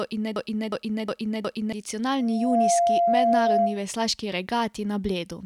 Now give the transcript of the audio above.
tradicionalni junijski mednarodni veslaški regati na Bledu.